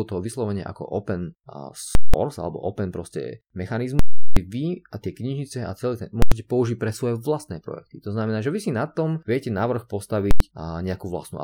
to vyslovene ako open source alebo open proste mechanizmus, ktorý vy a tie knižnice a celé ten môžete použiť pre svoje vlastné projekty. To znamená, že vy si na tom viete navrhnúť navrh postaviť nejakú vlastnú